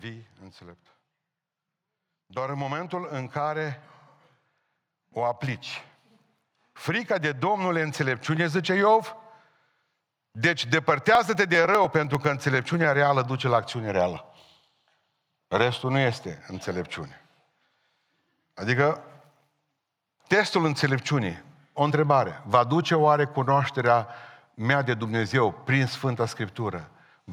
devii înțelept. Doar în momentul în care o aplici. Frica de Domnul e înțelepciune, zice Iov, deci depărtează-te de rău pentru că înțelepciunea reală duce la acțiune reală. Restul nu este înțelepciune. Adică testul înțelepciunii, o întrebare, va duce oare cunoașterea mea de Dumnezeu prin Sfânta Scriptură, va